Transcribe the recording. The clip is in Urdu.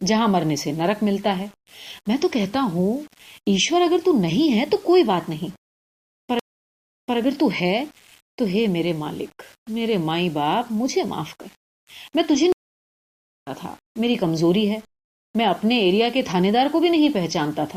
جہاں مرنے سے نرک ملتا ہے میں تو کہتا ہوں ایشور اگر تو نہیں ہے تو کوئی بات نہیں پر اگر تو ہے تو ہے میرے مالک میرے مائی باپ مجھے معاف کر میں تجھے تھا میری کمزوری ہے میں اپنے ایریا کے تھانے دار کو بھی نہیں پہچانتا